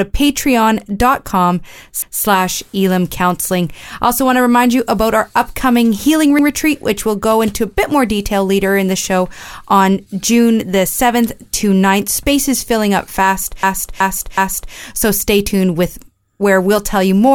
to patreon.com slash Elim Counseling. I also want to remind you about our upcoming healing retreat, which we'll go into a bit more detail later in the show on June the 7th to 9th. Space is filling up fast, so stay tuned with where we'll tell you more